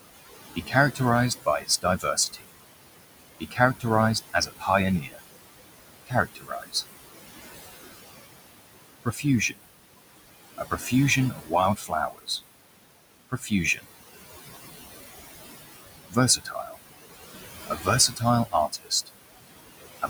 Be characterized by its diversity. Be characterized as a pioneer. Characterize. Profusion. A profusion of wild flowers. Profusion. Versatile. A versatile artist. A